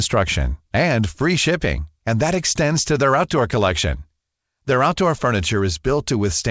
construction collection furniture